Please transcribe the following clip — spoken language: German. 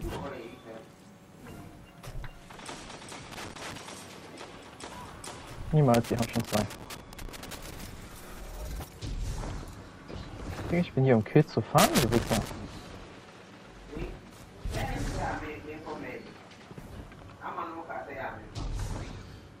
Niemals, die haben schon zwei. Ich bin hier um Kill zu fahren, ihr Wichser.